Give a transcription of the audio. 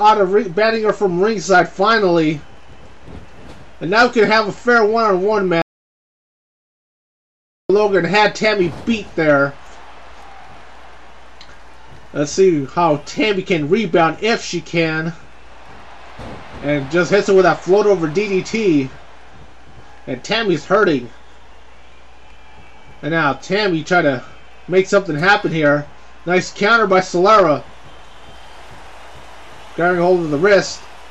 out of batting her from ringside finally. And now can have a fair one-on-one -on -one match. Logan had Tammy beat there. Let's see how Tammy can rebound if she can. And just hits her with that float over DDT. And Tammy's hurting. And now Tammy try to make something happen here. Nice counter by Solera grabbing hold of the wrist.